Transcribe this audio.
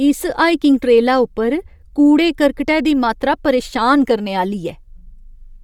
इस हाइकिंग ट्रेला उप्पर कूड़े करकटै दी मात्तरा परेशान करने आह्‌ली ऐ।